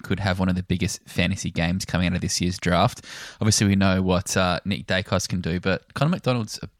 could have one of the biggest fantasy games coming out of this year's draft. Obviously, we know what uh, Nick Daicos can do, but Connor Macdonald's a